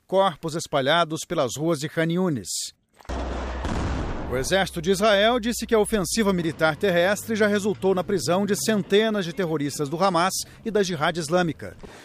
corpos espalhados pelas ruas de Khan Yunis. O exército de Israel disse que a ofensiva militar terrestre já resultou na prisão de centenas de terroristas do Hamas e da Jihad Islâmica.